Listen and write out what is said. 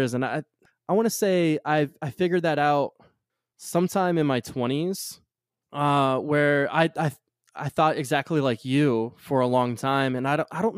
and i i want to say i i figured that out sometime in my 20s uh where i i i thought exactly like you for a long time and i don't i don't